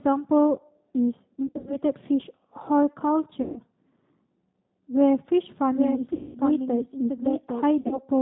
example is integrated fish horticulture where fish farming is integrated with the hydroponic